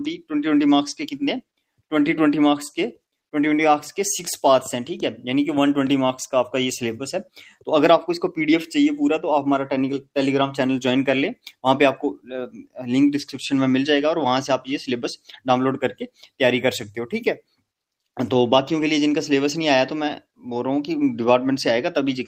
twenty twenty marks के कितने twenty twenty marks के ट्वेंटी ट्वेंटी मार्क्स के सिक्स पार्ट्स हैं ठीक है यानी कि वन ट्वेंटी मार्क्स का आपका ये सिलेबस है तो अगर आपको इसको पी चाहिए पूरा तो आप हमारा टेलीग्राम चैनल ज्वाइन कर लें वहाँ पर आपको लिंक डिस्क्रिप्शन में मिल जाएगा और वहाँ से आप ये सिलेबस डाउनलोड करके तैयारी कर सकते हो ठीक है तो बाकियों के लिए जिनका सिलेबस नहीं आया तो मैं बोल रहा हूँ कि डिपार्टमेंट से आएगा तभी जी